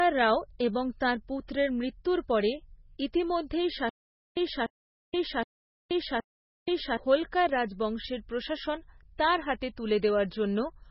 রাও এবং তাঁর পুত্রের মৃত্যুর পরে ইতিমধ্যেই শাসক হোলকার রাজবংশের প্রশাসন তাঁর হাতে তুলে দেওয়ার জন্য